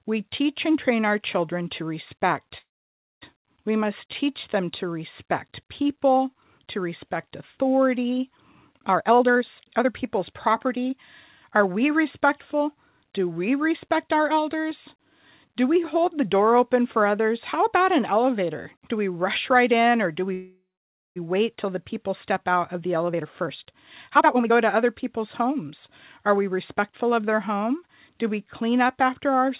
we teach and train our children to respect. We must teach them to respect people, to respect authority, our elders, other people's property. Are we respectful? Do we respect our elders? Do we hold the door open for others? How about an elevator? Do we rush right in or do we wait till the people step out of the elevator first? How about when we go to other people's homes? Are we respectful of their home? Do we clean up after